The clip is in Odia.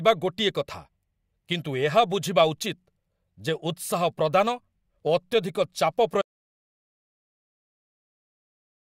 ଗୋଟିଏ କଥା, କିନ୍ତୁ ଏହା ବୁଝିବା ଉଚିତ ଯେ ଉତ୍ସାହ ପ୍ରଦାନ ଓ ଅତ୍ୟଧିକ ଚାପ ପ୍ରୟୋଗ,